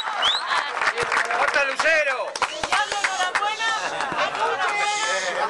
Lucero!